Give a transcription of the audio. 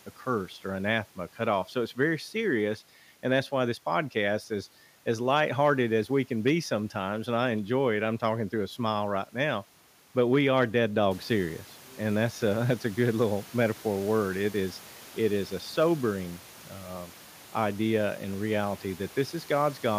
accursed or anathema, cut off. So it's very serious. And that's why this podcast is as lighthearted as we can be sometimes. And I enjoy it. I'm talking through a smile right now. But we are dead dog serious. Amen. And that's a, that's a good little metaphor word. It is it is a sobering um, idea and reality that this is God's